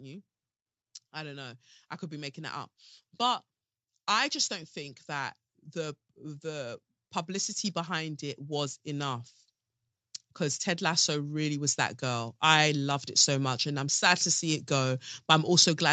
you i don't know i could be making that up but i just don't think that the the publicity behind it was enough because Ted Lasso really was that girl. I loved it so much and I'm sad to see it go, but I'm also glad